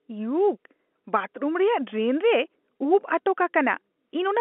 ᱤᱭᱚᱠ! Bathroom ᱨᱮᱭᱟᱜ drain ᱨᱮ ᱩᱯ ᱟᱴᱚᱠ ᱟᱠᱟᱱᱼᱟ ᱾ ᱤᱧ ᱚᱱᱟ